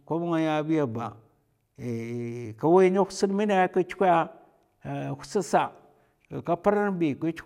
kob ngaya biya ba ay ka wai na hu'tsèd mèna aka tèkwè ah hu'tsèd sa ka pran bi ka tèkwè